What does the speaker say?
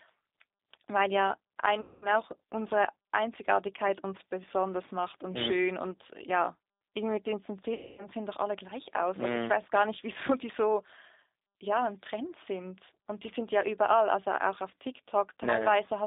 weil ja eigentlich genau unsere Einzigartigkeit uns besonders macht und mhm. schön und ja, irgendwie mit diesen Filtern sehen doch alle gleich aus. Also ich mhm. weiß gar nicht, wieso die so ja, im Trend sind. Und die sind ja überall, also auch auf TikTok. Teilweise ja,